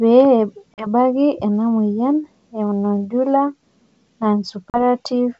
pee ebaki ena moyian e nodular nonsuppurative